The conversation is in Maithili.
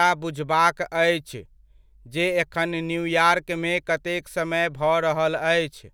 बुझबाक आछि, जे एखन न्यूयॉर्कमे कतेक समय भऽ रहल अछि।